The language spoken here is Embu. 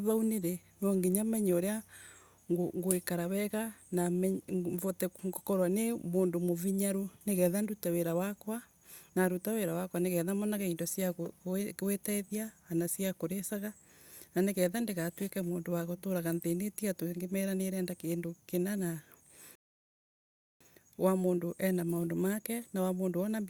nivau niri mwanginya menye uria ngwikara wega na muote gukorwa ni muvinyaru na ndute wira wakwa. Naruta wira wakwa mone indo cia gwitethia ana cia kuricaga no nigue ndigatwike andu ati ngimera rirenda kindu kina; na wamundu era maundu make, na wa mundu ona